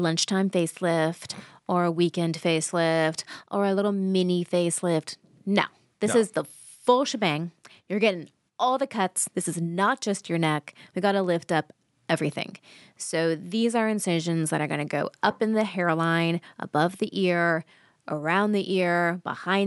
lunchtime facelift or a weekend facelift or a little mini facelift. No, this no. is the full shebang. You're getting all the cuts. This is not just your neck. We got to lift up everything. So, these are incisions that are going to go up in the hairline, above the ear, around the ear, behind